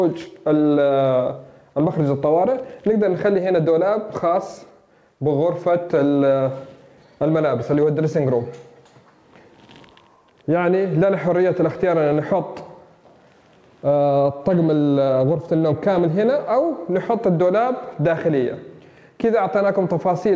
المخرج الطوارئ نقدر نخلي هنا دولاب خاص بغرفة الملابس اللي هو الدريسنج روم يعني لنا حرية الاختيار أن نحط آه، طقم غرفة النوم كامل هنا أو نحط الدولاب داخلية كذا أعطيناكم تفاصيل